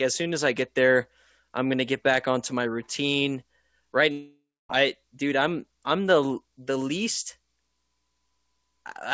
as soon as I get there, I'm gonna get back onto my routine. Right I dude, I'm I'm the the least